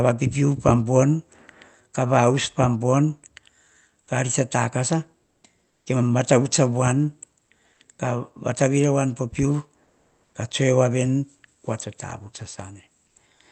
vapipinu pambon, kah va hus pambon, kah risa takasa kema vatavuts avoan, kah vataviri avon poh piviu a tsoe voaveni, eh kua toh tavuts a sane.